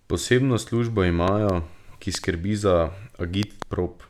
Posebno službo imajo, ki skrbi za ta agitprop.